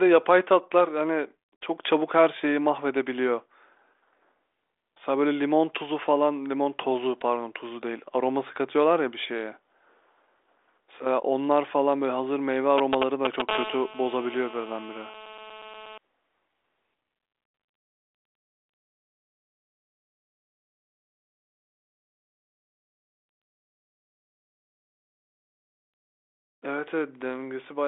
de yapay tatlar hani çok çabuk her şeyi mahvedebiliyor. Mesela böyle limon tuzu falan, limon tozu pardon tuzu değil. Aroması katıyorlar ya bir şeye. Mesela onlar falan böyle hazır meyve aromaları da çok kötü bozabiliyor birdenbire. Evet evet dengesi baya